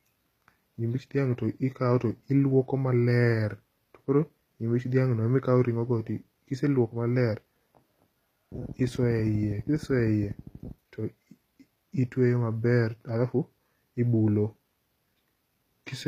nyimbich dhiang' to ikawo ti iluoko ma ler, koro nyimbich dhiang' go ema ikawo ring'o go to ka iseluoko ma ler to isoyo e iye. Ki isesoyo e iye alafu itweyo ma ber alafu ibulo.